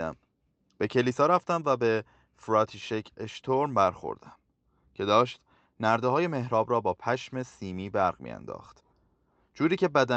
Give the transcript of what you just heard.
به کلیسا رفتم و به فراتیشک اشتورم برخوردم که داشت نرده های محراب را با پشم سیمی برق میانداخت جوری که بدنه